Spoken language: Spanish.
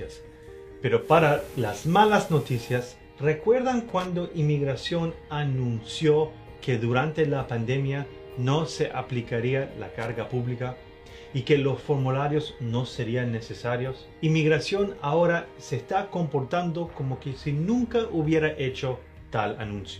Pero para las malas noticias, ¿recuerdan cuando inmigración anunció que durante la pandemia no se aplicaría la carga pública y que los formularios no serían necesarios. Inmigración ahora se está comportando como que si nunca hubiera hecho tal anuncio.